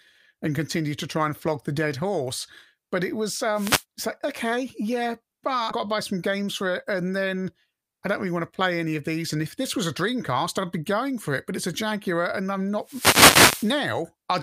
and continued to try and flog the dead horse. But it was um, it's like okay, yeah, but got to buy some games for it, and then I don't really want to play any of these. And if this was a Dreamcast, I'd be going for it. But it's a Jaguar, and I'm not. Now I'd